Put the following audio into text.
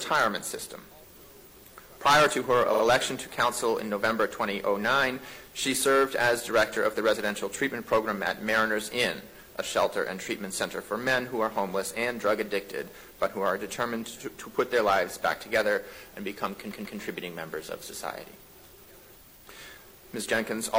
Retirement System. Prior to her election to council in November 2009, she served as director of the residential treatment program at Mariners Inn, a shelter and treatment center for men who are homeless and drug addicted, but who are determined to, to put their lives back together and become contributing members of society. Ms. Jenkins